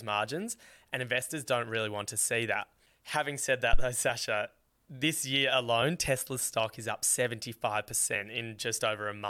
margins, and investors don't really want to see that. Having said that, though, Sascha, this year alone, Tesla's stock is up 75% in just over a